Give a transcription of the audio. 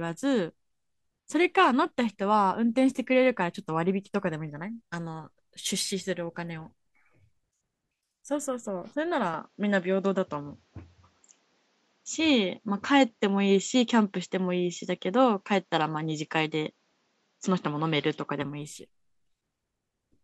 わずそれかなった人は運転してくれるからちょっと割引とかでもいいんじゃないあの出資するお金をそうそうそう。それならみんな平等だと思う。し、まあ、帰ってもいいし、キャンプしてもいいしだけど、帰ったらまあ二次会でその人も飲めるとかでもいいし。